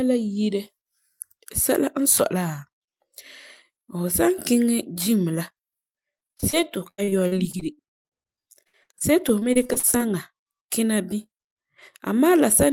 la yire sɛla n sɔi la, fu san kiŋɛ gyime la, see ti fu yɔ ligeri, see ti fu me dikɛ saŋa kina bini amaa la san